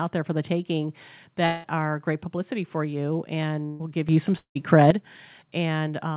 out there for the taking that are great publicity for you and will give you some street cred and